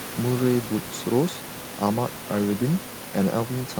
Murray Buttrose Ahmad Ibrahim and Alvin